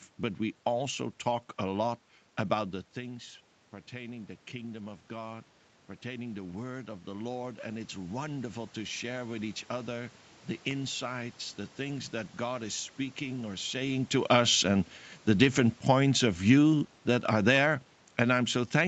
but we also talk a lot about the things pertaining the kingdom of God, pertaining the word of the Lord, and it's wonderful to share with each other the insights, the things that God is speaking or saying to us, and the different points of view that are there. And I'm so thankful